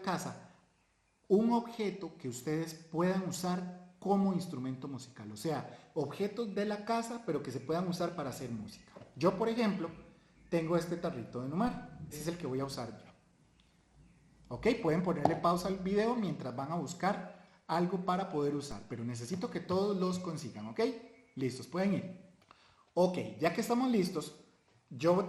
casa un objeto que ustedes puedan usar como instrumento musical, o sea, objetos de la casa pero que se puedan usar para hacer música. Yo, por ejemplo, tengo este tarrito de numar ese es el que voy a usar yo. ¿Ok? Pueden ponerle pausa al video mientras van a buscar algo para poder usar, pero necesito que todos los consigan, ¿ok? Listos, pueden ir. Ok, ya que estamos listos, yo